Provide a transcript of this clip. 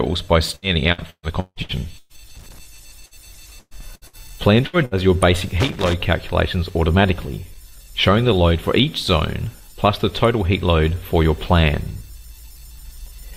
by standing out from the competition. Plandroid does your basic heat load calculations automatically, showing the load for each zone plus the total heat load for your plan.